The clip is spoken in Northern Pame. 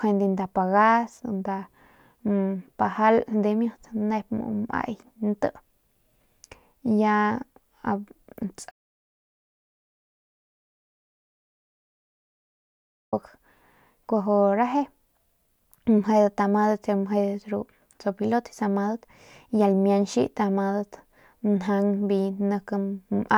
njuande nda pagas nda npajal dimiut nep nep mu nmay nti ya tsau pik kuajau reje mejedat amadat ru zopilotes amadat ya lamjianchit njaung biu nik nmay